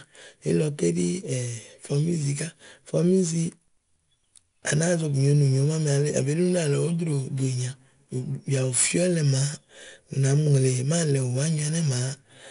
elílɔké ɖí fɔmízi ká, fɔmìzi, à nàáa zo bùnyo ni ù nyo mámi, ábelí úni nálɔ̀ɔ wó droògo ìnya bìà bù fíɔlɛ màa ù nà mi ŋlè máàlɛ bùwá nyo ɛnɛ́ màa